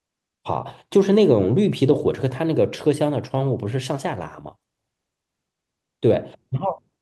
好，就是那种绿皮的火车，它那个车厢的窗户不是上下拉吗？对，